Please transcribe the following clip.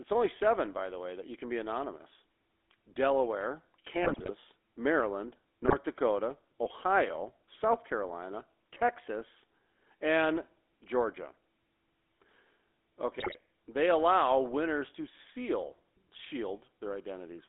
It's only seven, by the way, that you can be anonymous Delaware, Kansas, Maryland, North Dakota, Ohio, South Carolina, Texas, and Georgia. Okay. They allow winners to seal, shield their identities,